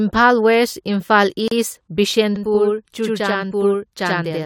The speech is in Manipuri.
Imphal West, Imphal East, Bishnupur, Churachandpur, Chandel.